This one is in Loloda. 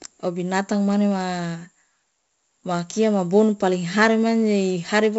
obinatang mane makia ma bounu paling ihare mane dei ihare